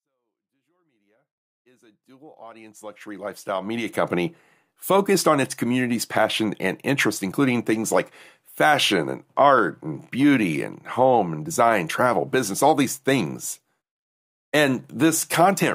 So, DuJour Media is a dual audience luxury lifestyle media company focused on its community's passion and interest, including things like fashion and art and beauty and home and design, travel, business, all these things. And this content